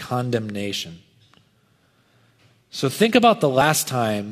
condemnation. So think about the last time